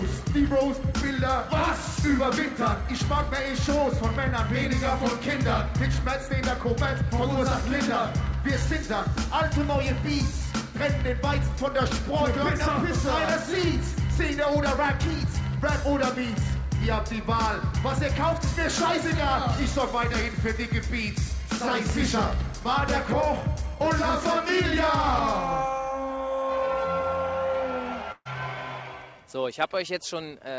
Die Bros, Bilder, was? Überwintern. Ich mag mehr Shows von Männern, weniger von Kindern. Den Schmerz, den der Komet verursacht, lindern. Wir sind dann alte neue Beats trennen den Weizen von der Spreu. Kleiner Pisser, einer Seeds, Szene oder Rakids, Rap oder Beats. Ihr habt die Wahl, was ihr kauft, ist mir scheißegal. Ich sorg weiterhin für dicke Beats. Sei sicher, war der Koch und La Familia. So, ich habe euch jetzt schon äh,